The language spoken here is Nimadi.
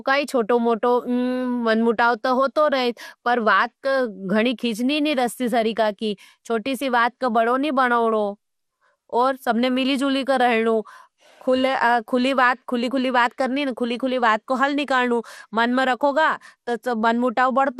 काई छोटो मोटो मन मुटाव था होतो रहें। पर बात का घणी खीजनी नहीं। चोटी सी बात का बड़ो नहीं बनाऊँ। और सबने मिली जूली का रहनू। खुली खुली बात का हल निकालना। मन में रखोगा तो मन मुटाव बढतो